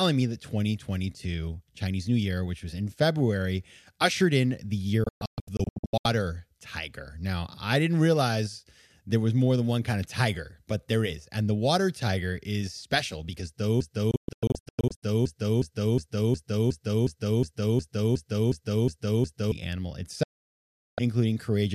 telling me that 2022 Chinese New Year, which was in February, ushered in the year of the water tiger. Now, I didn't realize there was more than one kind of tiger, but there is. And the water tiger is special because those the animal itself, including courageous,